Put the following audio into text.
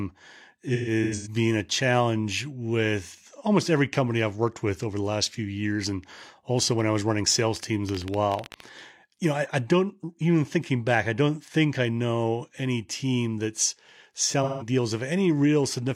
is being a challenge with almost every company I've worked with over the last few years, and also when I was running sales teams as well. You know, I, I don't even thinking back, I don't think I know any team that's selling deals of any real significant